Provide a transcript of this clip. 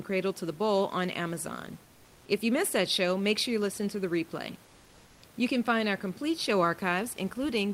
Cradle to the Bowl, on Amazon. If you missed that show, make sure you listen to the replay. You can find our complete show archives, including